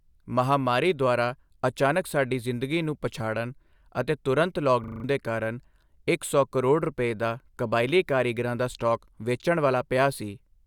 ਮਹਾਮਾਰੀ ਦੁਆਰਾ ਅਚਾਨਕ ਸਾਡੀ ਜ਼ਿੰਦਗੀ ਨੂੰ ਪਛਾੜਣ ਅਤੇ ਤੁਰੰਤ ਲੌਕਡਾਊਨ ਦੇ ਕਾਰਨ, ਇੱਕ ਸੌ ਕਰੋੜ ਰੁਪਏ ਦਾ ਕਬਾਇਲੀ ਕਾਰੀਗਰਾਂ ਦਾ ਸਟਾਕ ਵੇਚਣ ਵਾਲਾ ਪਿਆ ਸੀ।